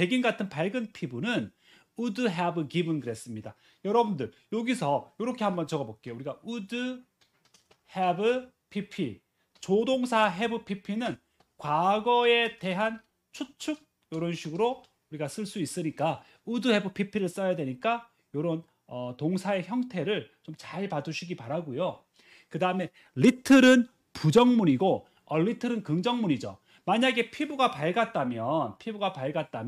백인 같은 밝은 피부는 would have given 그랬습니다. 여러분들 여기서 이렇게 한번 적어볼게요. 우리가 would have pp 조동사 have pp는 과거에 대한 추측 이런 식으로 우리가 쓸 수 있으니까 would have pp를 써야 되니까 이런 어, 동사의 형태를 좀 잘 봐두시기 바라고요. 그 다음에 little은 부정문이고 a 어, little은 긍정문이죠. 만약에 피부가 밝았다면 피부가 밝았다면